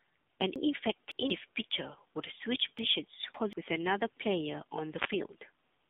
An ineffective pitcher would switch positions with another player on the field.